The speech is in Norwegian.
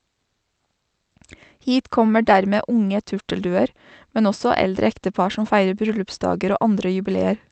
Hit kommer dermed unge turtelduer, men også eldre ektepar som feirer bryllupsdager og andre jubileer.